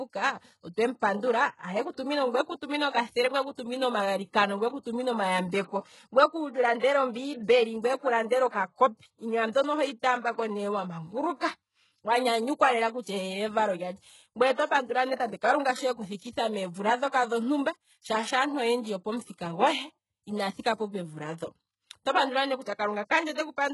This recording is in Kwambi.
naambuka, ohaye kutumine ne ngwee kutumina okathele, ngwee ku tumina omagalikano, ngwee ku tumina omayambek, ngwee ku landela ombiimbeli ngweeku landela oka kopi. iinima mbyono ohoyi taambako ne wamanguluka, kutya eeye evalo lyandje, ngweye to pandula ne tate kalunga sho eku thikitha meevula dhoka dhontumba, shaashi aantu oyendji yopomuthika gohe. inaya thikapo peemvula dho, topandula ne kutya kalunga kandje ondeku pandula,